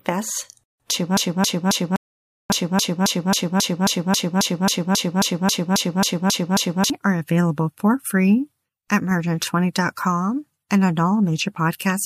confess to a are available for free at murder20.com and on all major podcast